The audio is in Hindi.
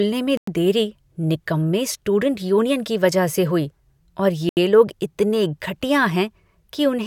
खुलने में देरी निकम्मे स्टूडेंट यूनियन की वजह से हुई और ये लोग इतने घटिया हैं कि उन्हें